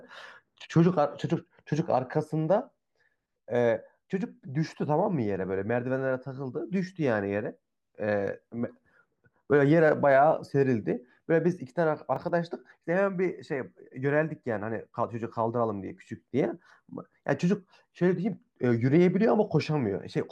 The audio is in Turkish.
Çocuk ar- çocuk çocuk arkasında e, çocuk düştü tamam mı yere böyle merdivenlere takıldı. Düştü yani yere. E, Böyle yere bayağı serildi. Böyle biz iki tane ar- arkadaştık. İşte hemen bir şey yöneldik yani hani kal- çocuğu kaldıralım diye küçük diye. Yani çocuk şöyle diyeyim e, yürüyebiliyor ama koşamıyor. Şey